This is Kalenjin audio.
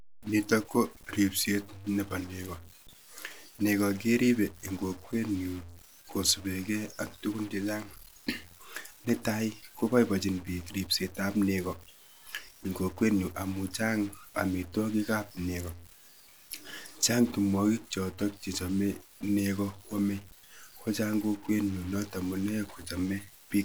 Nitok ko ripset nepo nego. Nego keripe eng kokwenyu kosupekei ak tukun chechang. Netai ko boibochin biik ripsetap nego eng kokwenyu amu chang amitwokikap nego. Chang tumwokik chotok chechome nego kwome, kochang kokwenyu notok amune kochome biik